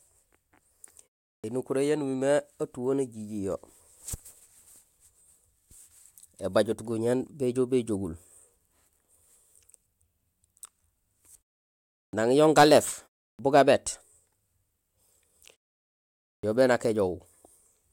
énukuréén yaan umimé atuhee najijiyo. Ēbajut guñéén béjoow béjogul. Nang yon galééf bugabéét, yo bénak éjoow,